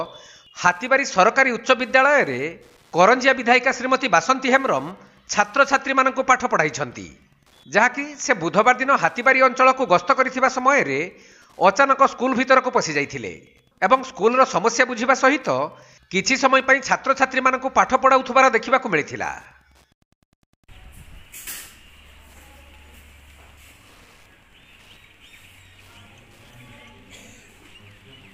ହାତୀବାରୀ ସରକାରୀ ଉଚ୍ଚ ବିଦ୍ୟାଳୟରେ କରଞ୍ଜିଆ ବିଧାୟିକା ଶ୍ରୀମତୀ ବାସନ୍ତୀ ହେମ୍ରମ୍ ଛାତ୍ରଛାତ୍ରୀମାନଙ୍କୁ ପାଠ ପଢ଼ାଇଛନ୍ତି ଯାହାକି ସେ ବୁଧବାର ଦିନ ହାତୀବାରୀ ଅଞ୍ଚଳକୁ ଗସ୍ତ କରିଥିବା ସମୟରେ ଅଚାନକ ସ୍କୁଲ ଭିତରକୁ ପଶିଯାଇଥିଲେ ଏବଂ ସ୍କୁଲର ସମସ୍ୟା ବୁଝିବା ସହିତ କିଛି ସମୟ ପାଇଁ ଛାତ୍ରଛାତ୍ରୀମାନଙ୍କୁ ପାଠ ପଢ଼ାଉଥିବାର ଦେଖିବାକୁ ମିଳିଥିଲା